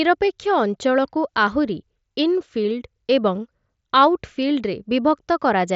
ନିରପେକ୍ଷ ଅଞ୍ଚଳକୁ ଆହୁରି 'ଇନ୍‌ଫିଲ୍ଡ' ଏବଂ 'ଆଉଟଫିଲ୍ଡ'ରେ ବିଭକ୍ତ କରାଯାଇଛି